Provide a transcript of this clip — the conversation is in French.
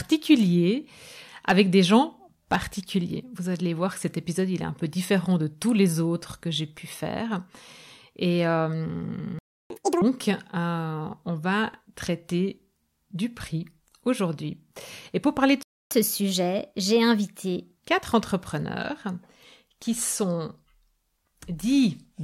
particulier avec des gens particulier. Vous allez voir que cet épisode, il est un peu différent de tous les autres que j'ai pu faire. Et, euh, donc, euh, on va traiter du prix aujourd'hui. Et pour parler de ce sujet, j'ai invité quatre entrepreneurs qui sont dit